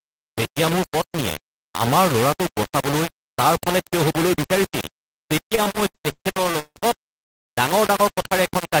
যেতিয়া মোৰ পত্নীয়ে আমাৰ ল’ৰাটোক বচাবলৈ তাৰফালে থিয় হ’বলৈ বিচাৰিছিল তেতিয়া মই তেখেতৰ লগত ডাঙৰ ডাঙৰ কথাৰে এখন